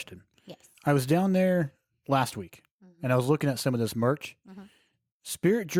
Yes. I was down there last week mm-hmm. and I was looking at some of this merch. Mm-hmm. Spirit